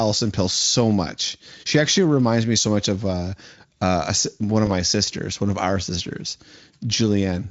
Alison Pill so much. She actually reminds me so much of uh, uh, one of my sisters, one of our sisters, Julianne